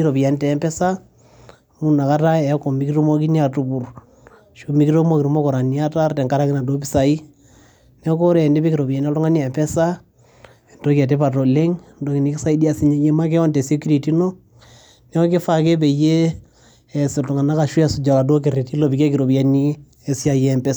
iropiani te mpesa amu inakata eeku mikitomokinj atupur, ashu mikitumoki irmukurani ataar tenkaraki naduo pesai. Neeku ore enipik iropiani oltung'ani mpesa entoki etipat oleng', entoki nikisaidia sii makeon te secret ino, neeku kifaa ake peyie eyas iltung'ana ashu esuj oladuo kereti lopikieki iropini esiai ee